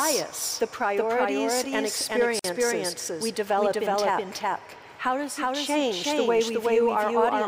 bias the priorities and experiences we develop in tech? How does it change the way we view our